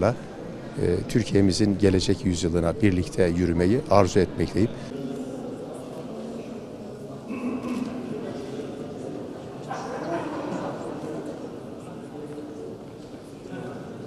Türkiye'mizin gelecek yüzyılına birlikte yürümeyi arzu etmekteyim.